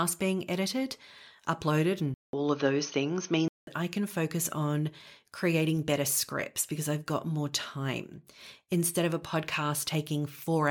being edited, uploaded and all of those things means that I can focus on creating better scripts because I've got more time. Instead of a podcast taking four